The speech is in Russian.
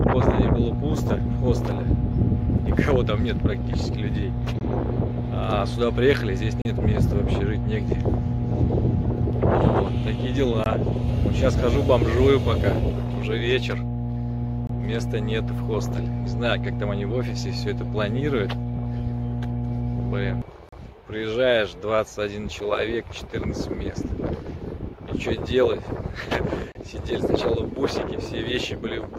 Познани было пусто в хостеле. Никого там нет практически людей. А сюда приехали, здесь нет места вообще, жить негде. Вот, такие дела. сейчас хожу бомжую пока, уже вечер. Места нет в хостеле. Не знаю, как там они в офисе все это планируют. Блин, Приезжаешь, 21 человек, 14 мест. И что делать? Сидели сначала в бусике, все вещи были в